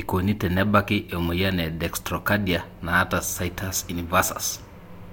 ikoni tenebaki emoyian e dextrocardia naata situs inversus?